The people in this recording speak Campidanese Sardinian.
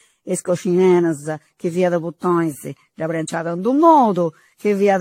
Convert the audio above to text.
is coscineras chi fiat a butonis dda prenciat in d'u' modu, chi fiat